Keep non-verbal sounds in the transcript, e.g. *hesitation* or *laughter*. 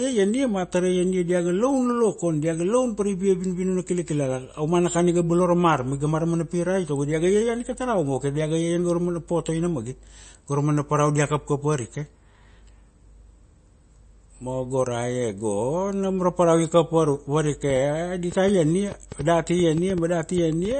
iaiania ma a tarai ania diaga laun lolokon diaga laun pa ra ivia vinvinun na kilakilala, aumana kan iga bolo ra mar, ma iga mar ma i pirai tago diaga iaian ika tara uma kir diaga iaian gora mana po-otoi na na magit. gora mana parau dia kapkap warike. ma go ra e go nam ra parau i kap kap waru warike *hesitation* dita ian ia. dati ian ia ma dati ian ia